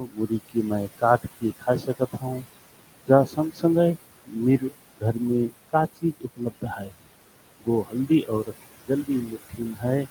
मुरि के मय काट के खाए सकत हौ ज संग गय मिर घरमे का चिज उपलब्ध हए, वो हल्दी और जल्दी मिर ठिन हए